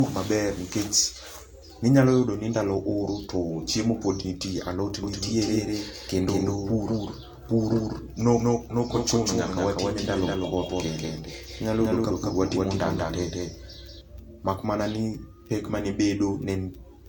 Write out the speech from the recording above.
maber nikech inyalo yudo ni ndalo oro to chiemo pod nitie. Alot nitiere kendo pur, pur nok ochuno nyaka watime ndalo koth kende. Nyalo yudo ka pur watimo ndalo tee. Mak mana ni pek mane bedo ne en